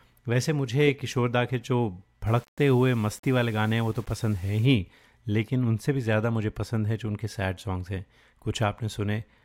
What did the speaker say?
वैसे मुझे किशोर दा के जो भड़कते हुए मस्ती वाले गाने हैं वो तो पसंद हैं ही लेकिन उनसे भी ज़्यादा मुझे पसंद है जो उनके सैड सॉन्ग्स हैं कुछ आपने सुने